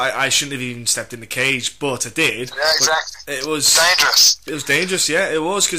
I, I, shouldn't have even stepped in the cage, but I did. Yeah, exactly. It was dangerous. It was dangerous. Yeah, it was because